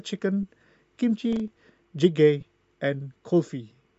Chicken Kimchi Jjigae and Kulfi